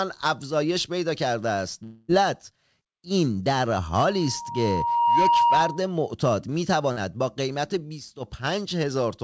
افزایش پیدا کرده است ملت این در حالی است که یک فرد معتاد میتواند با قیمت 25 هزار